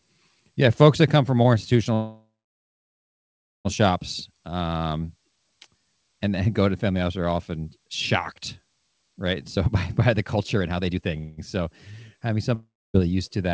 Yeah, folks that come from more institutional shops um, and then go to family office are often shocked, right? So by, by the culture and how they do things. So having somebody really used to